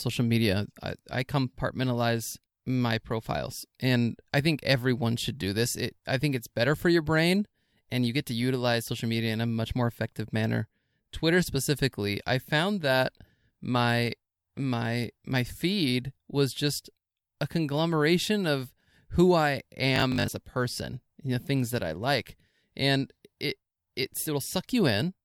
social media. I, I compartmentalize my profiles, and I think everyone should do this. It I think it's better for your brain, and you get to utilize social media in a much more effective manner. Twitter specifically, I found that my my my feed was just a conglomeration of who I am as a person, you know, things that I like, and it it it'll suck you in